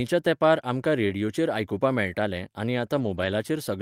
तेंपार आमकां रेडिओचेर आयकुपा मेळटालें आनी आतां मोबायलाचेर सगलें